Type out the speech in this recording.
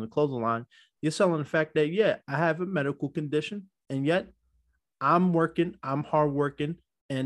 a clothing line. You're selling the fact that, yeah, I have a medical condition and yet I'm working, I'm hard working, and